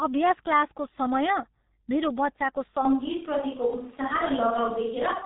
अभ्यास क्लासको समय मेरो बच्चाको सङ्गीतप्रतिको उत्साह र लगाउ देखेर